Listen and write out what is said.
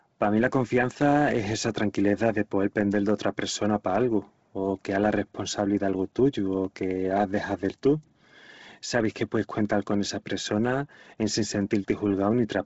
Pa mí la confiança es essa tranquileza de poel pendel d'otra pressona pa algu o queá-la responsabli d'algu tuyu o que ás de hazel tu. Sabis que pueis cuental con essa pressona en sin sentil-ti julgau ni